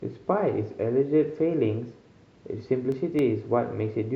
despite its alleged failings its simplicity is what makes it